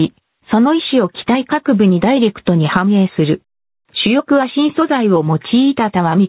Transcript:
し、その意思を機体各部にダイレクトに反映する。主翼は新素材を用いたたわみ